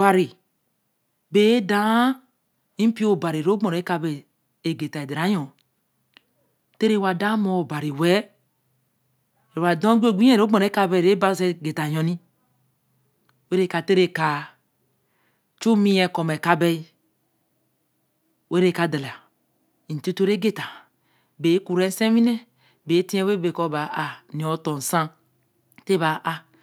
obari bea daye epio obari ru kpo ru ka bea, geta den re yoo, tere wa da mor obari we-l, re wa da o pei-opei yen ro gbo ru eka beyi wen rek terkeā ju mi yen cuma ka beyi wen re ka data ntito re geta, be ekure sewiinee̅ bee etiyen be koro nēe a nēe ton nson, te ba ear te be aer